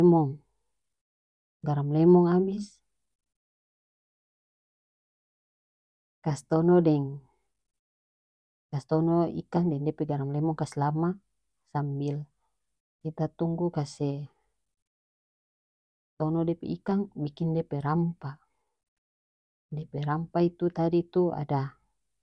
lemong garam lemong abis kas tonoh deng-kas tonoh ikang deng dia pe garam lemong kas lama sambil kita tunggu kase tonoh dia pe ikang biking dia pe rampah dia pe rampah itu tadi tu ada.